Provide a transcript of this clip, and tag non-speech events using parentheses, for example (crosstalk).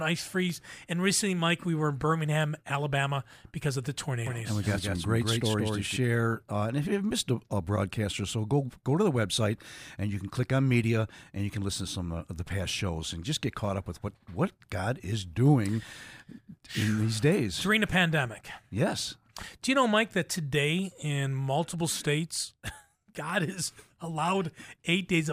ice freeze. And recently, Mike, we were in Birmingham, Alabama because of the tornadoes. And we got some great stories to share. Uh, and if you've missed a, a, broadcast or so, go, go to the website and you can click on media and you can listen to some of the past shows and just get caught up with what, what God is doing in these days during a pandemic. Yes. Do you know, Mike, that today in multiple states, (laughs) God has allowed eight days